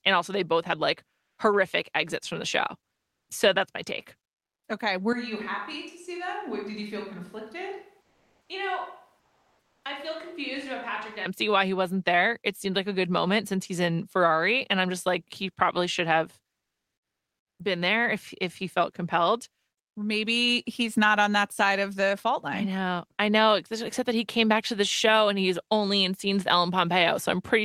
And also they both had like horrific exits from the show. So that's my take. Okay. Were you happy to see them? What, did you feel conflicted? You know, I feel confused about Patrick Dempsey why he wasn't there. It seemed like a good moment since he's in Ferrari, and I'm just like he probably should have been there if if he felt compelled. Maybe he's not on that side of the fault line. I know, I know. Except that he came back to the show and he's only in scenes with Ellen Pompeo, so I'm pretty